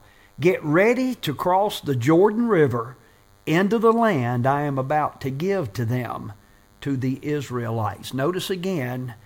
get ready to cross the Jordan River into the land I am about to give to them, to the Israelites. Notice again,